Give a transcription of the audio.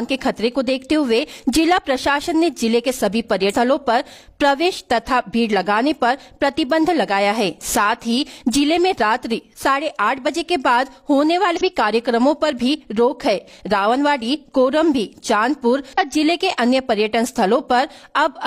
के खतरे को देखते हुए जिला प्रशासन ने जिले के सभी पर्यटन स्थलों पर प्रवेश तथा भीड़ लगाने पर प्रतिबंध लगाया है साथ ही जिले में रात्रि साढ़े आठ बजे के बाद होने वाले सभी कार्यक्रमों पर भी रोक है रावणवाड़ी भी चांदपुर तथा जिले के अन्य पर्यटन पर्यटन स्थलों पर अब